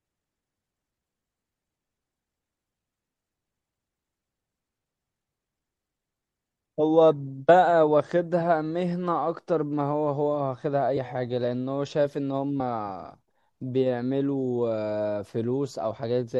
هو بقى واخدها مهنة أكتر ما هو هو واخدها أي حاجة لأن هو شايف إن هم بيعملوا آه، فلوس أو حاجات زي